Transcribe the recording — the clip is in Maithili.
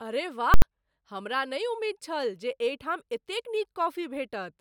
अरे वाह! हमरा नहि उमेद छल जे एहिठाम एतेक नीक कॉफी भेटत।